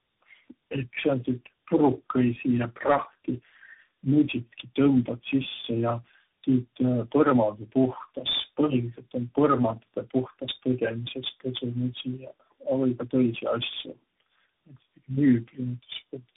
ehk sääntsit purukõisi ja prahti nudsit ja tõmbat sisse ja tiit põrmandu puhtas. Põhilidsõlt um põrmandidõ puhtastegemises pudsunudsija, a või ka tõisi asjo, müübli näütüses